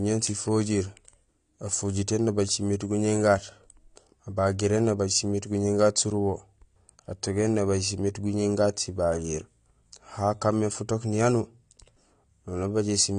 guñéén sifijiir, afojitéén nabaaj simiit guñéén gaat, abagiréén nabaaj simiit guñéén gaat surubo, atogéén nabaaj simiit guñéén gaat sibagiir, ha kaamé futook niyanuur, ho nabajé simiit